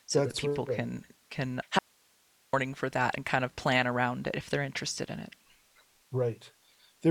So That's that people can can have warning for that and kind of plan around it if they're interested in it. Right.